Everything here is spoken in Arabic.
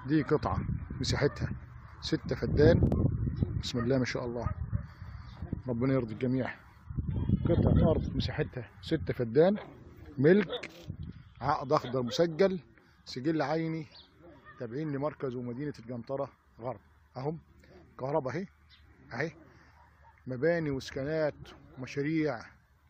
دي قطعة مساحتها ستة فدان بسم الله ما شاء الله ربنا يرضي الجميع قطعة أرض مساحتها ستة فدان ملك عقد أخضر مسجل سجل عيني تابعين لمركز ومدينة الجنطرة غرب أهم كهرباء أهي أهي مباني وسكنات ومشاريع